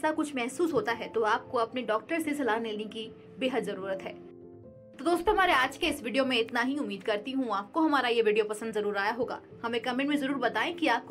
ऐसा कुछ महसूस होता है तो आपको अपने डॉक्टर से सलाह लेने की बेहद जरूरत है तो दोस्तों हमारे आज के इस वीडियो में इतना ही उम्मीद करती हूँ आपको हमारा ये वीडियो पसंद जरूर आया होगा हमें कमेंट में जरूर बताएं कि आपको